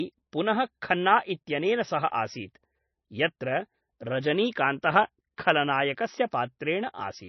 पुनः खन्ना इत्यनेन सह आसीत्, यत्र रजनीकान्तः खलनायकस्य पात्रेण आसीत्।